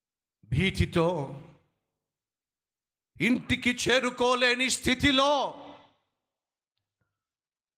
భీతితో ఇంటికి చేరుకోలేని స్థితిలో